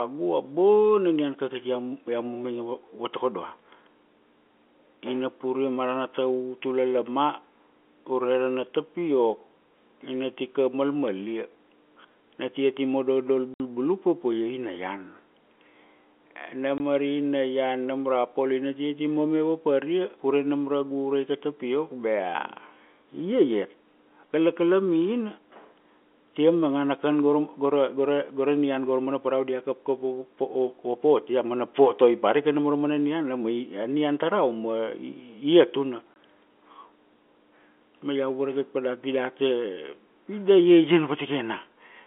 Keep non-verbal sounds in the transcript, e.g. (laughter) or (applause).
kagua a bona nian kakit iau (hesitation) vatakodoa, ina puria ma ra na ta utula lama ure ra ana tapiok, ina ti ka malmalia, na tia ti mododol bulbulu papa io ina ian. Nam ari ina ian, nam ra polo ina tia ti mome vapar ia ure nam ra agu ura ika tapiok bea, iaiat, akala kalamina, tia manga na kan go ra (hesitation) go ra nian, go ra mana parau dia kakap (hesitation) vapot ia, a mana potoi parika nomo ra mana nian, a nian ta ra a uma ia tuna. Ma iau varagat pa dat pi data, pi da iaian vatikena,